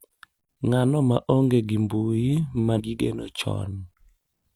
Ng’ano ma onge gi mbui ma gigeno chon.